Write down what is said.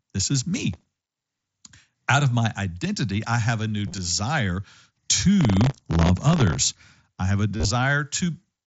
This is me. Out of my identity, I have a new desire to love others. I have a desire to